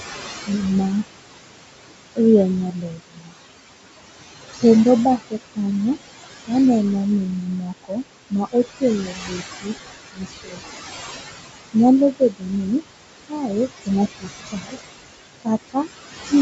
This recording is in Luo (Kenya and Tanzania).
gima rienyo lerno. Kendo bathe kanyo, waneno mine moko ma otweyo wigi gi suka, nyalo bedo nikae en osuptal kata ji